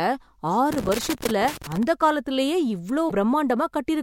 ஆறு வருஷத்துல அந்த காலத்திலேயே இவ்ளோ பிரம்மாண்டமா கட்டிருக்காரு